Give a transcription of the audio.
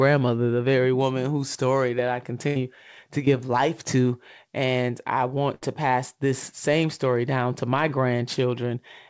grandmother, the very woman whose story that I continue to give life to. And I want to pass this same story down to my grandchildren